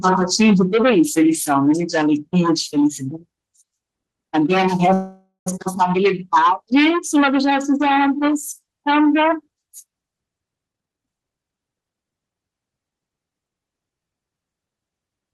pacotinho de tudo isso, eles são, né, de alegria, de felicidade a grande responsabilidade sobre os nossos ombros também.